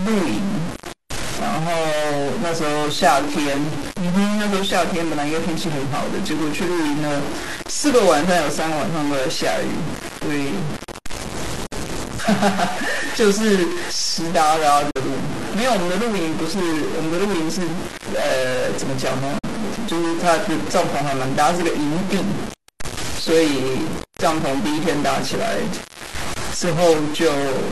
露营，然后那时候夏天，嗯哼，那时候夏天本来应该天气很好的，结果去露营呢，四个晚上，有三个晚上都在下雨，对，就是湿哒哒的路。没有，我们的露营不是，我们的露营是呃，怎么讲呢？就是它的帐篷还蛮大，它是个营地，所以帐篷第一天搭起来之后就